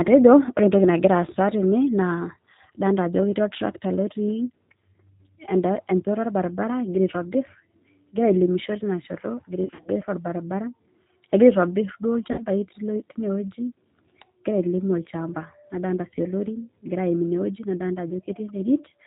atejo ore entoki nagira aasa tene naa adolita ajo ketii oltrakta lotii enchoto orbaribara, egira aitobirr, egira ailimisho teina shoto, egira aitobirr orbaribara, egira aitobirr duo ilchambai teine wuei, egira ailim olchamba. Nadolita sii ilorin egira aaim inewueji nadolita ajo ketii enterit